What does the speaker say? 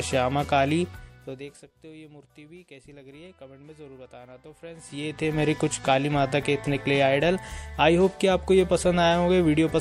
श्यामा काली तो देख सकते हो ये मूर्ति भी कैसी लग रही है कमेंट में ज़रूर बताना तो फ्रेंड्स ये थे मेरे कुछ काली माता के इतने क्ले आइडल आई होप कि आपको ये पसंद आया होगा वीडियो